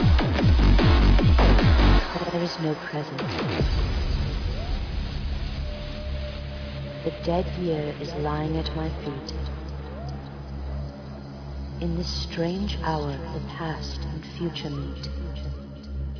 There is no present. The dead year is lying at my feet. In this strange hour, the past and future meet.